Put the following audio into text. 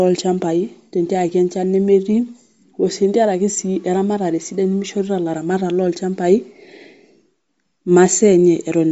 olchambai tentiarake enchan nemetii osii ntiarake sii eramatare sidai nemishorita ilaramatak lolchambai imasaa enye eton